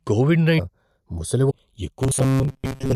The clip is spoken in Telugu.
కోవిడ్ నైంటీన్ ముసలివాళ్ళు ఎక్కువ సమయం ఇంట్లోనే